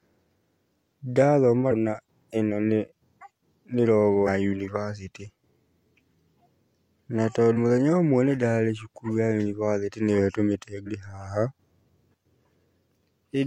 Ndathoma ndona ĩno nĩ, nĩ rogo ya yunibacĩtĩ. Na tondũ mũthenya ũmwe nĩ ndarĩ cukuru ya yunibacĩtĩ nĩyo ĩtũmĩte ndĩ haha, indĩ